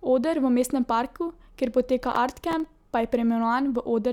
Oder v Mestnem parku, kjer poteka Art kamp, pa je preimenovan v Oder